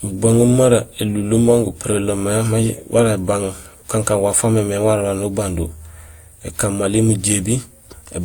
Mubaŋuum mara élunlum man gupurénlo mé wara ébang maal kankaan waaf wamémééŋ waan aan awaré abando. Ēkaan mali mujébi,